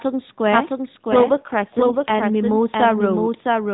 Katong Square Clover Crescent and Mimosa Road